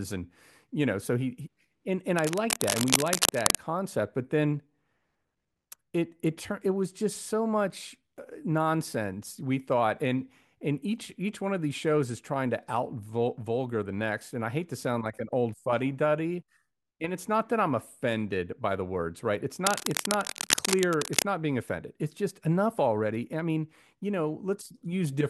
and you know, so he, he and and I liked that and we liked that concept, but then it it turned it was just so much uh, nonsense we thought and and each each one of these shows is trying to out vul vulgar the next and i hate to sound like an old fuddy-duddy and it's not that I'm offended by the words, right? It's not it's not clear, it's not being offended. It's just enough already. I mean, you know, let's use different